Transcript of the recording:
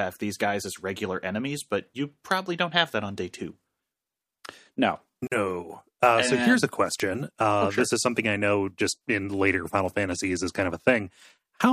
have these guys as regular enemies, but you probably don't have that on day two. No. No. Uh, and... so here's a question. Uh, oh, sure. This is something I know just in later Final Fantasies is kind of a thing. How